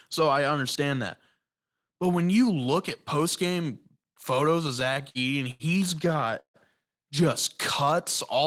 so I understand that. But when you look at post game photos of Zach Edey, and he's got just cuts all